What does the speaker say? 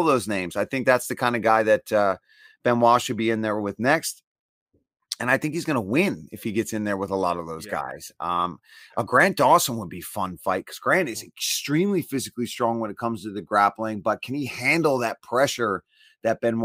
those names. I think that's the kind of guy that uh, Benoit should be in there with next and I think he's going to win if he gets in there with a lot of those yeah. guys. Um, a Grant Dawson would be fun fight because Grant is mm-hmm. extremely physically strong when it comes to the grappling, but can he handle that pressure that Benoit